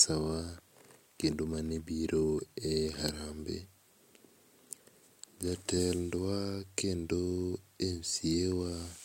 wa kendo mane biro e harambee. Jatend wa kendo mca wa